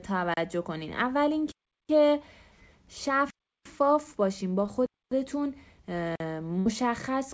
توجه کنین اول اینکه شفاف باشین با خودتون مشخص